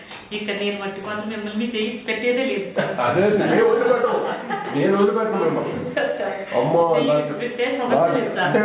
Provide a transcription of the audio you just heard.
ఇక నేను మట్టి మట్టుకొని మిమ్మల్ని చేయించి పెట్టేదే లేదు సార్ పెట్టే సమస్య లేదు సార్